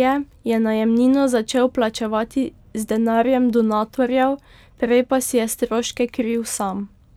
je najemnino začel plačevati z denarjem donatorjev, prej pa si je stroške kril sam.